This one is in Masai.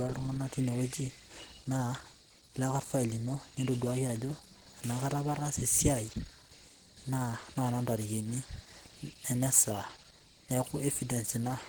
iltungana teineweji naa iya ilfail lino nintoduaaya iyie ajo anakata apa ataasa esiai naa nontarikini enasaa naaku evidens jna